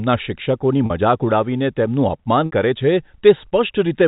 તેમના શિક્ષકોની મજાક ઉડાવીને તેમનું અપમાન કરે છે, તે સ્પષ્ટ રીતે